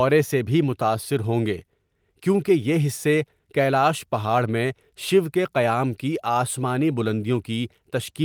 دورے سے بھی متاثر ہوں گے کیونکہ یہ حصے کیلاش پہاڑ میں شیو کے قیام کی آسمانی بلندیوں کی تشکیل